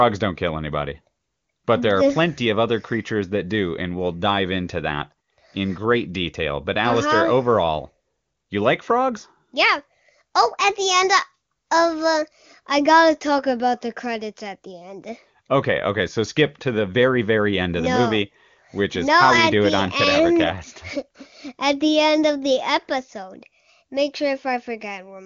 Frogs don't kill anybody. But there are plenty of other creatures that do, and we'll dive into that in great detail. But Alistair, uh-huh. overall, you like frogs? Yeah. Oh, at the end, uh, of uh, I gotta talk about the credits at the end. Okay, okay. So skip to the very, very end of the movie, which is No, how we do it on Cadavercast. At the end of the episode. Make sure if I forget,